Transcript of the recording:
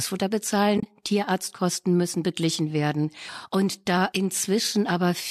Futter bezahlen, Tierarztkosten müssen beglichen werden. Und da inzwischen aber